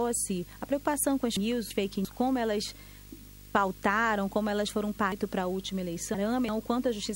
trouxe a preocupação com as fake news, como elas pautaram, como elas foram parâmetro para a última eleição, quanto a Justiça